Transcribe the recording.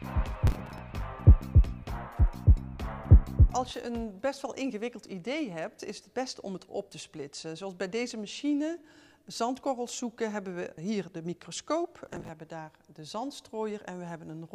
als je een best wel ingewikkeld idee hebt, is het best om het op te splitsen. Zoals bij deze machine, zandkorrels zoeken, hebben we hier de microscoop en we hebben daar de zandstrooier en we hebben een